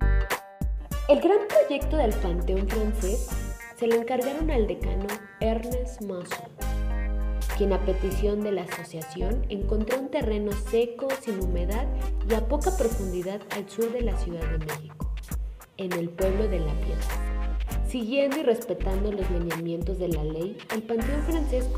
gran proyecto del Panteón francés se le encargaron al decano Ernest Masson, quien a petición de la asociación encontró un terreno seco, sin humedad y a poca profundidad al sur de la Ciudad de México, en el pueblo de La Piedra. Siguiendo y respetando los lineamientos de la ley, el Panteón francés